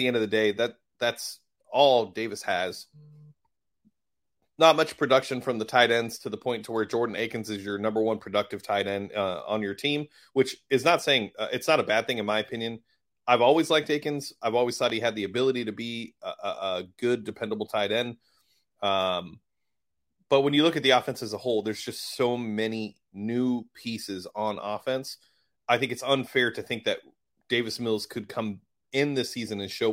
the end of the day, that that's all Davis has. Not much production from the tight ends to the point to where Jordan Akins is your number one productive tight end uh, on your team, which is not saying uh, it's not a bad thing in my opinion. I've always liked Akins. I've always thought he had the ability to be a, a, a good, dependable tight end. Um, but when you look at the offense as a whole, there's just so many new pieces on offense. I think it's unfair to think that Davis Mills could come in this season and show